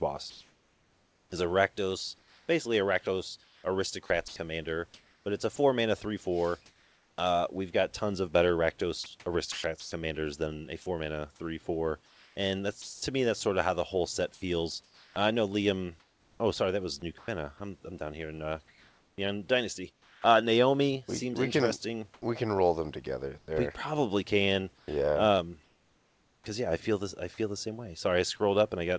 Boss is a Rakdos, basically a Rakdos Aristocrats commander, but it's a four mana three four. Uh, we've got tons of better Rakdos Aristocrats commanders than a four mana three four, and that's to me that's sort of how the whole set feels. Uh, I know Liam. Oh, sorry, that was New Capenna. I'm I'm down here in uh, Neon Dynasty. Uh, Naomi we, seems we interesting. Can, we can roll them together. There, we probably can. Yeah. Um, because yeah, I feel this. I feel the same way. Sorry, I scrolled up and I got